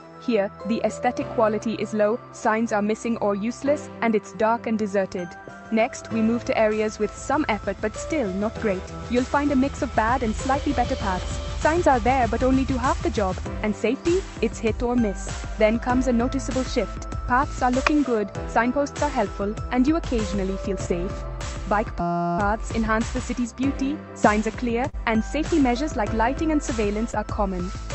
Here, the aesthetic quality is low, signs are missing or useless, and it's dark and deserted. Next, we move to areas with some effort but still not great. You'll find a mix of bad and slightly better paths. Signs are there but only do half the job, and safety, it's hit or miss. Then comes a noticeable shift. Paths are looking good, signposts are helpful, and you occasionally feel safe bike paths enhance the city's beauty, signs are clear, and safety measures like lighting and surveillance are common.